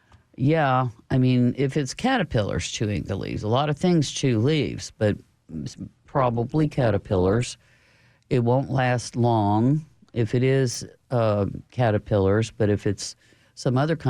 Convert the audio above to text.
Yeah, I mean, if it's caterpillars chewing the leaves, a lot of things chew leaves, but probably caterpillars. It won't last long if it is uh, caterpillars, but if it's some other kind